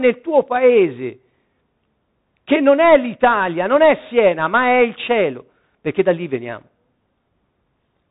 nel tuo paese, che non è l'Italia, non è Siena, ma è il cielo, perché da lì veniamo.